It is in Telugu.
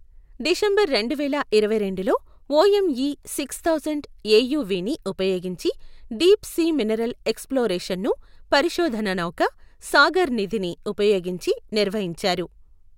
డిసెంబరు రెండు వేల ఇరవైరెండులో ఓఎంఈ సిక్స్ థౌసండ్ ఏయువీని ఉపయోగించి డీప్ సీ మినరల్ ఎక్స్ప్లోరేషన్ను పరిశోధన నౌక సాగర్ నిధిని ఉపయోగించి నిర్వహించారు.